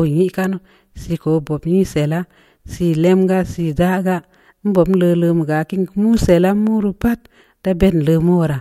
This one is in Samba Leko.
ye kanu sii kura bub ye sii la'a sii lemga sii daga'a anbwa kpu le lumga kiin kunu wii lam muru pat ta bendəa mura